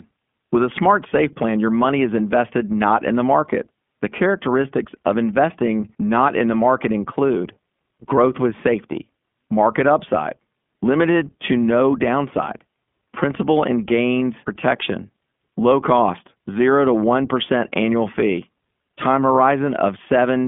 With a smart safe plan, your money is invested not in the market. The characteristics of investing not in the market include growth with safety, market upside, limited to no downside, principal and gains protection, low cost, 0 to 1% annual fee, time horizon of 7